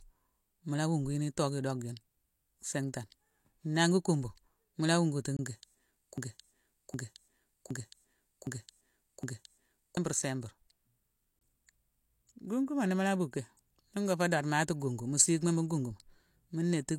mu la wungu yuni tocki idock june sintane; nangi kumbu, mu la wungutinki; simbre-simbre. Gunguma, ni mu la bucki. Nin ngo fé dodemaatone gungu, mu sikma mu gungu, mu nétine